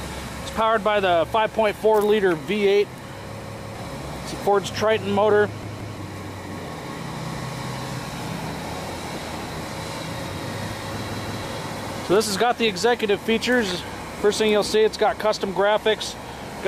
It's powered by the 5.4 liter V8. It's a Ford's Triton motor. So this has got the executive features First thing you'll see, it's got custom graphics,